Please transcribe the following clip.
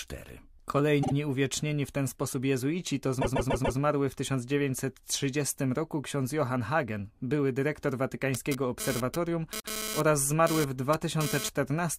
Kolejni uwiecznieni w ten sposób jezuici to zmarły w 1930 roku ksiądz Johann Hagen, były dyrektor Watykańskiego Obserwatorium oraz zmarły w 2014